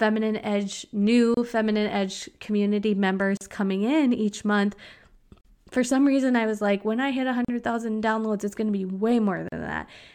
feminine edge, new feminine edge community members coming in each month, for some reason I was like, when I hit 100,000 downloads, it's going to be way more than that.